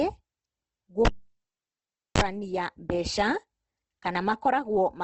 gũkorwo kũhorania mbeca, kana makoragwo